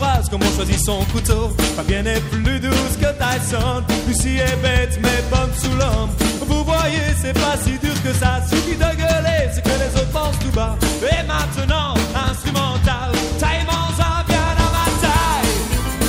phrases comme on choisit son couteau Fabienne est plus douce que Tyson Lucie est bête mais bonne sous l'homme Vous voyez, c'est pas si dur que ça suffit